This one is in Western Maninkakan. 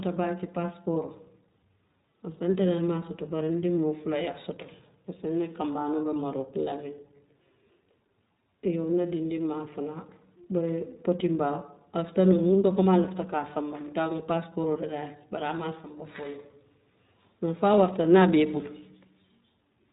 baake paasipooroo pasiko nte nene maŋ a soto bari n diŋ moo fula ye a soto le pasiko n na kanbaanoo be maroku laamini iyoo n na dindinmaa fanaŋ be potii nbaawo a lafita nuŋ, n dokomaa lafita nuŋ ka a sanba bituŋ a maŋ paasipooroo dadaa a ye foloo a nafaa warata niŋ a be i bulu,